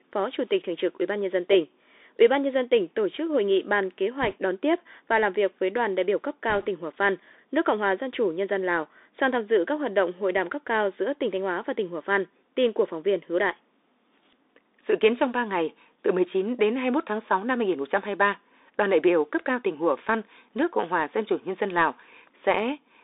Phó Chủ tịch Thường trực Ủy ban nhân dân tỉnh, Ủy ban nhân dân tỉnh tổ chức hội nghị bàn kế hoạch đón tiếp và làm việc với đoàn đại biểu cấp cao tỉnh Hòa Phan, nước Cộng hòa Dân chủ Nhân dân Lào sang tham dự các hoạt động hội đàm cấp cao giữa tỉnh Thanh Hóa và tỉnh Hòa Phan. Tin của phóng viên Hữu Đại. Dự kiến trong 3 ngày, từ 19 đến 21 tháng 6 năm 2023, đoàn đại biểu cấp cao tỉnh Hủa Phăn, nước Cộng hòa Dân chủ Nhân dân Lào sẽ